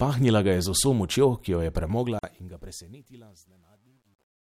Pahnila ga je z vso močjo, ki jo je premogla, in ga presenetila z nenadnim gibom.